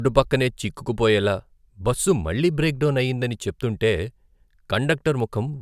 పక్కనే చిక్కుకుపోయేలా, బస్సు మళ్ళీ బ్రేక్ డౌన్ అయిందని చెప్తుంటే కండక్టర్ ముఖం